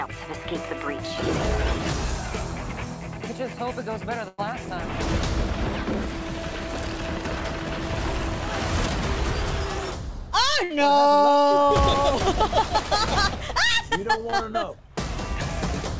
else have escaped the breach. I just hope it goes better than last time. Oh, no! you don't want to know.